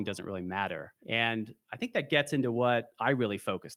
doesn't really matter. And I think that gets into what I really focused